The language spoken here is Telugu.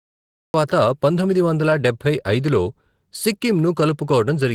తర్వాత పంతొమ్మిది వందల డబ్బై ఐదులో సిక్కింను కలుపుకోవడం